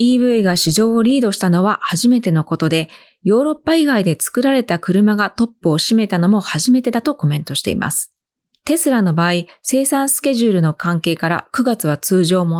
EV が市場をリードしたのは初めてのことで、ヨーロッパ以外で作られた車がトップを占めたのも初めてだとコメントしています。テスラの場合、生産スケジュールの関係から9月は通常